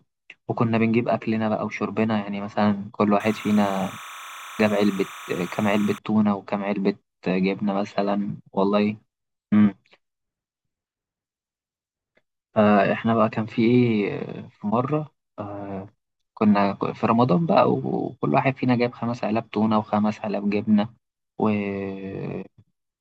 وكنا بنجيب اكلنا بقى وشربنا يعني مثلا كل واحد فينا جاب علبة كام علبة تونة وكام علبة جبنة مثلا والله امم فاحنا بقى كان في ايه في مرة آه، كنا في رمضان بقى وكل واحد فينا جاب خمس علب تونة وخمس علب جبنة وكوفي